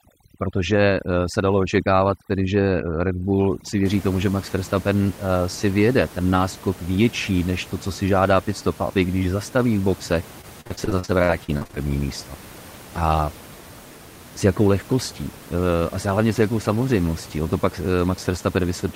protože eh, se dalo očekávat tedy, že Red Bull si věří tomu, že Max Verstappen eh, si vyjede ten náskok větší než to, co si žádá pitstop, aby když zastaví v boxe, tak se zase vrátí na první místo. A s jakou lehkostí eh, a hlavně s jakou samozřejmostí. On to pak eh, Max Verstappen vysvětloval